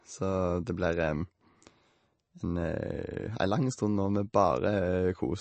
Så det blir sånn ha ei lang stund nå med bare kos.